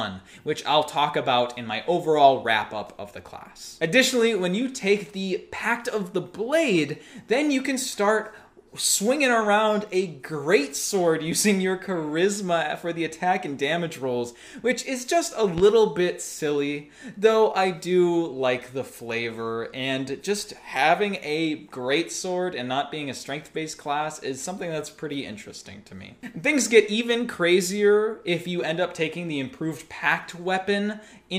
which I'll talk about in my overall wrap up of the class. Additionally, when you take the Pact of the Blade, then you can start swinging around a great sword using your charisma for the attack and damage rolls, which is just a little bit silly, though I do like the flavor. And just having a great sword and not being a strength based class is something that's pretty interesting to me. Things get even crazier if you end up taking the improved pact weapon